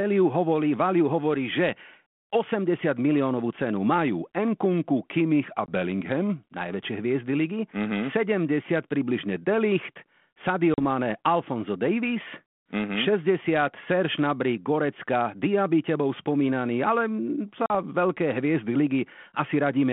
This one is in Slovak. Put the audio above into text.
value hovorí, value hovorí, že 80 miliónovú cenu majú Nkunku, Kimich a Bellingham, najväčšie hviezdy ligy, mm-hmm. 70 približne Delicht, Sadio Mane, Alfonso Davis, Mm-hmm. 60, Serge Nabry, Gorecka, Diaby tebou spomínaný, ale za veľké hviezdy ligy asi radíme